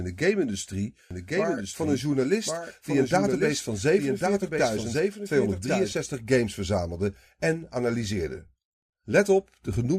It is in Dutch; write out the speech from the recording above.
de game-industrie, maar van een journalist die een database van 47.263 games verzamelde en analyseerde. Let op, de genoemde